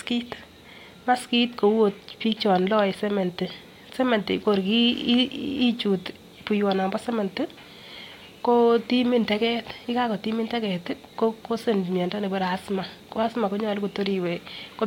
maskit maskit kou ot bik chon loe semendi ,semendi kor kiiichut buwonombo sementi ko timin teket yekakotimin teket ko kosen miondo nekibore Asma ko Asma konyolu Kotor iwee ko